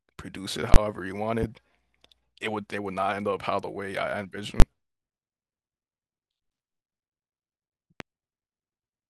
produce it however he wanted, it would they would not end up how the way I envisioned.